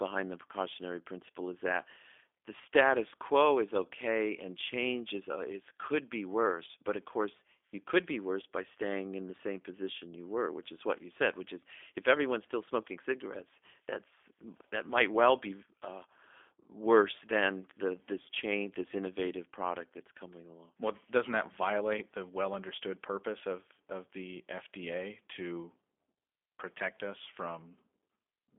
behind the precautionary principle is that the status quo is okay and change is, uh, is could be worse. But of course, you could be worse by staying in the same position you were, which is what you said, which is if everyone's still smoking cigarettes, that's that might well be. Uh, worse than the this chain this innovative product that's coming along. Well, doesn't that violate the well understood purpose of of the FDA to protect us from